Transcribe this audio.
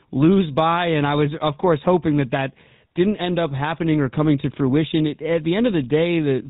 lose by, and I was, of course, hoping that that didn't end up happening or coming to fruition. It, at the end of the day, the